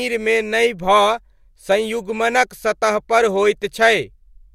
गँहीरमे नहि भऽ संयुग्मनक सतहपर होइत छै।